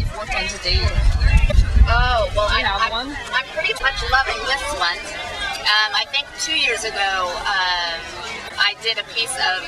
you've worked on to date? Oh, well, I have I'm, one. I'm pretty loving this one. Um, I think two years ago, um, I did a piece of